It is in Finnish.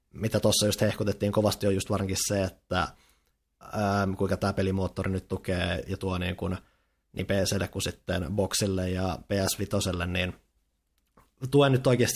mitä tuossa just hehkutettiin kovasti on just varsinkin se, että äm, kuinka tämä pelimoottori nyt tukee ja tuo niin, kuin, niin PClle kuin sitten Boxille ja ps vitoselle niin tuen nyt oikeasti